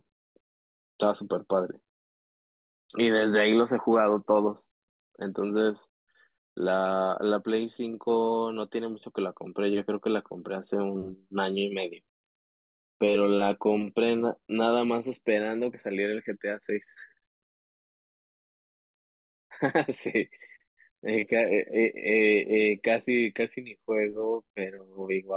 Estaba súper padre. Y desde ahí los he jugado todos. Entonces. La, la Play 5 no tiene mucho que la compré, yo creo que la compré hace un, año y medio, pero la compré na- nada más esperando que saliera el GTA seis Sí, eh, ca- eh, eh, eh, casi, casi ni juego, pero